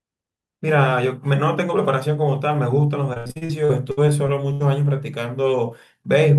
Mira, yo me- no tengo preparación como tal, me gustan los ejercicios, estuve solo muchos años practicando béisbol